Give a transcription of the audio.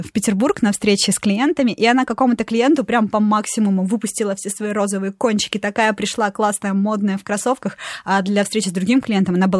в Петербург на встречи с клиентами, и она какому-то клиенту прям по максимуму выпустила все свои розовые кончики, такая пришла классная, модная, в кроссовках, а для встречи с другим клиентом она была